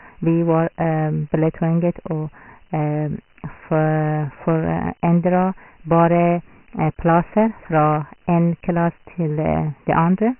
Vi var ble tvunget å fo forandre bare plasser fra én klasse til det andre.